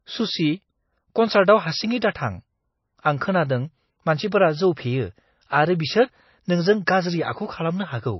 सुची। कनसार्टआव हारसिङै दाथां। आं खोनादों मानसिफोरा जौ फेयो आरो बिसोर नोंजों गाज्रि आखु खालामनो हागौ।